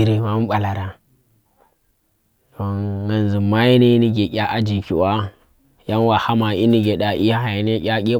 mbu balarang, nang zun ma yanayi ndi kye kyan a jiki ba yang wa hama ƙinige kya ƙye hayaniya kya ƙye